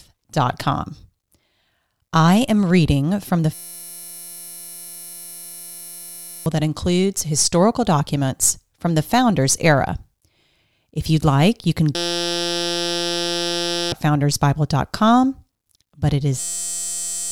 I am reading from the that includes historical documents from the Founders era. If you'd like, you can get www.foundersbible.com, but it is